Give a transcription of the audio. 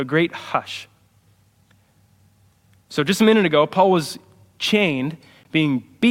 a great hush. So just a minute ago, Paul was chained, being